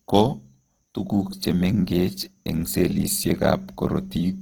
koo tuguk chemengech eng cellisiek ab korotik